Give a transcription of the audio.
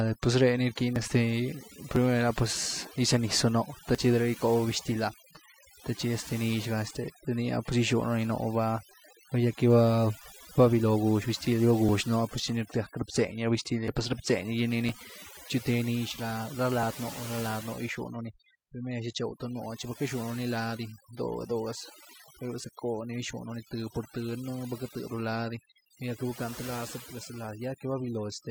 Sale, pues re ni rquin este primer’ah pues giyzyw niz’úh noh tchi de rhï gycóh bixtil’ah te tchi nix ga este, te nii pues gyxyunñu ni noo va-va, ya que va vilo gux bixtil gy, va gux noh pues tchi ni rack btzeny bixtil, pues rá btzeny’gy ni-ni tchutee nix ra lad no’h. gyxyunu ni, primer tchew cun noo, tchi vacja xunu ni lad gy doh’ga doh’ga, gyzacko ni gyxunu ni, th por thny va cathdyw lad ‘gy ya que va guckan th lad zpága zth lad, ya que va viloo este